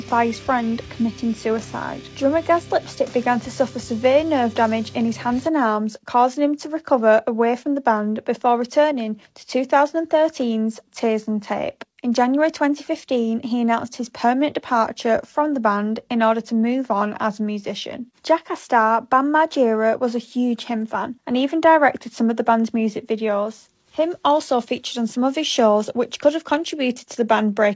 by his friend committing suicide. Drummer Gaz Lipstick began to suffer severe nerve damage in his hands and arms, causing him to recover away from the band before returning to 2013's Tears and Tape. In January 2015, he announced his permanent departure from the band in order to move on as a musician. Jackass star Bam Margera was a huge him fan and even directed some of the band's music videos. Him also featured on some of his shows which could have contributed to the band breaking